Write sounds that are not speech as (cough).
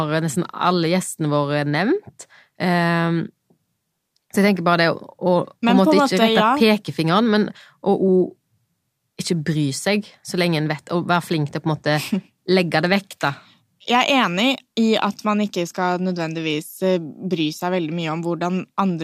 nesten alle gjestene våre nevnt. Eh, så jeg tenker bare det å, å men, måte, måte, ikke rette ja. pekefingeren, men å, å, ikke bry seg så lenge en vet, og være flink til å på en måte (laughs) legge det vekk, da. Jeg er enig i at man ikke skal nødvendigvis eh, bry seg veldig mye om hvordan andre